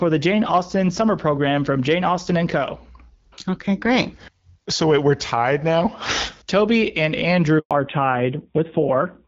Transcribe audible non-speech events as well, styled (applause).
for the Jane Austen summer program from Jane Austen and Co. Okay, great. So wait, we're tied now? (laughs) Toby and Andrew are tied with four.